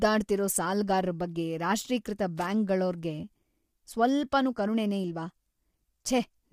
ಒದ್ದಾಡ್ತಿರೋ ಸಾಲಗಾರ್ರ ಬಗ್ಗೆ ರಾಷ್ಟ್ರೀಕೃತ ಬ್ಯಾಂಕ್‌ಗಳೋರ್ಗೆ ಸ್ವಲ್ಪನೂ ಕರುಣೆನೇ ಇಲ್ವಾ? ಛೇ